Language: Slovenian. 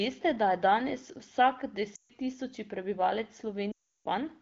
Veste, da je danes vsak desettisoči prebivalec Slovenije župan?